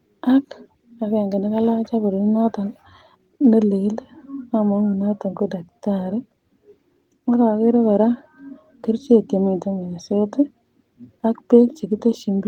AK akenge nekalach abronit noton nelel amangu konaton ko daktari akere koraa kerchek Chemiten meset AK bek chekiteshin